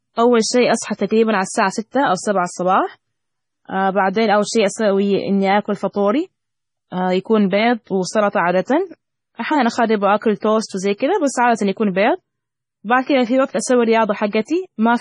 أول شي أصحى تجريبا على الساعة ستة أو سبعة الصباح، بعدين أول شي أسوي إني آكل فطوري يكون بيض وسلطة عادة، أحيانا أخرب وأكل توست وزي كده، بس عادة يكون بيض، وبعد كده في وقت أسوي رياضة حجتي ما